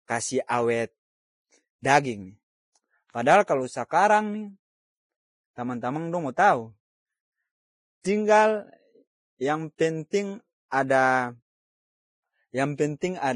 kasi awet daging ni padahal kalo sakarang ni tamang-tamang dong mo tau? Tinggal yang penting ada yang penting